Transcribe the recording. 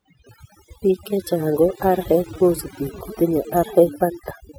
Biik chechang' ko Rh positive kotinye Rh factor